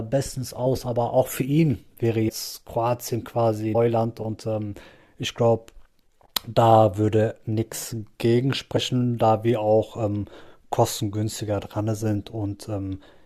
bestens aus. Aber auch für ihn wäre jetzt Kroatien quasi Neuland und ähm, ich glaube, da würde nichts gegen sprechen, da wir auch ähm, kostengünstiger dran sind und ähm,